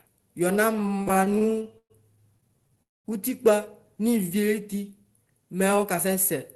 yɔnama nʋ ʋtɩkpa nivi ayʋtɩ mɛ ɔka sɛsɛ